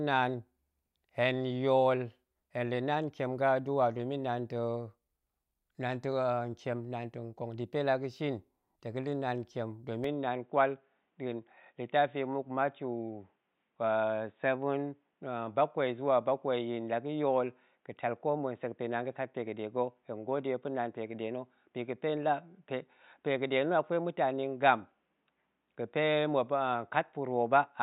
naan, hen yool hen la̱ naan ntiem ga̱ adu'a domin naan ta̱ naan ta̱ ntiem naan ta̱ nkong, dip bi ga̱pe la ga̱shin ta̱ ga̱la̱ naan ntien domin naan kwal nda̱a̱n litafi muk matiyu seven, ɓakwai zuwa bakwai yin la ga̱yool ga̱tal komma, sekpue naan ga̱kat pe ga̱ɗe na̱ pe ga̱de na akwai mutani ngam ga̱pe muop kat pa̱ru ba